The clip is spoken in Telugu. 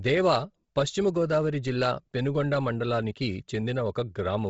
దేవ పశ్చిమ గోదావరి జిల్లా పెనుగొండ మండలానికి చెందిన ఒక గ్రామము.